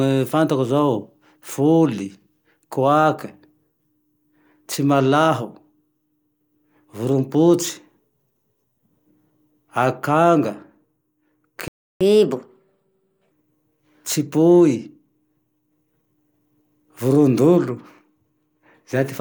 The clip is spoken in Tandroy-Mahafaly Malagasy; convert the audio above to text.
fantako zao foly, koaky, tsilaho, vorom-potsy, akanga, kibo, tsipoy, voron-dolo, zay ty